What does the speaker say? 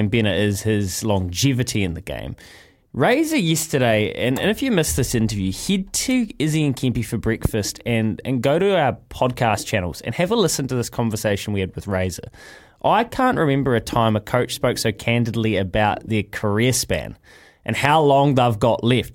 Bennett is his longevity in the game. Razor yesterday, and, and if you missed this interview, head to Izzy and Kempi for breakfast and, and go to our podcast channels and have a listen to this conversation we had with Razor. I can't remember a time a coach spoke so candidly about their career span and how long they've got left